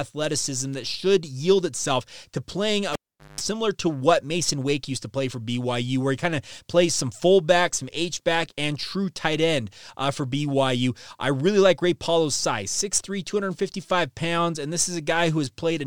athleticism that should yield itself to playing a similar to what Mason Wake used to play for BYU, where he kind of plays some fullback, some H-back, and true tight end uh, for BYU. I really like Ray Paulo's size, 6'3", 255 pounds, and this is a guy who has played a